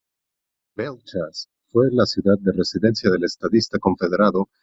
Belle Chasse fue la ciudad de residencia del Estadista Confederado